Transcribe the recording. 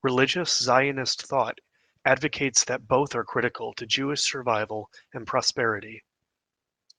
Religious Zionist thought advocates that both are critical to Jewish survival and prosperity.